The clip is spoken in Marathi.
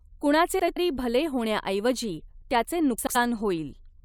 कुणाचेतरी भले होण्याऐवजी त्याचे नुकसान होईल.